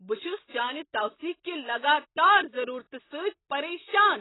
بہٕ چُھس چانِہ توثیق کہ لگاتار ضرورتِہ سۭتۍ پریشان